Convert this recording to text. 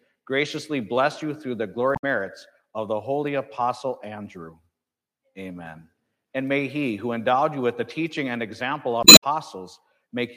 graciously bless you through the glorious merits of the holy apostle Andrew. Amen. And may He, who endowed you with the teaching and example apostles, make